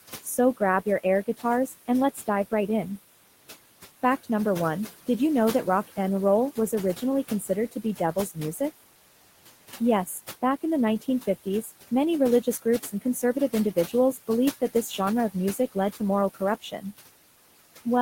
So grab your air guitars and let's dive right in. Fact number 1 Did you know that rock and roll was originally considered to be devil's music? Yes, back in the 1950s, many religious groups and conservative individuals believed that this genre of music led to moral corruption.